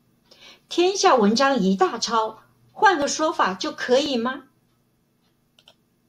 天下文章一大抄，換個說法就可以嗎？